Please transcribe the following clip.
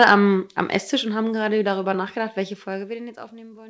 am, am Esstisch und haben gerade darüber nachgedacht, welche Folge wir denn jetzt aufnehmen wollen